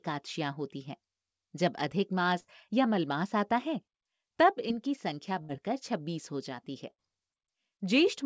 एकादशियां होती हैं जब अधिक मास या मलमास आता है तब इनकी संख्या बढ़कर छब्बीस हो जाती है ज्येष्ठ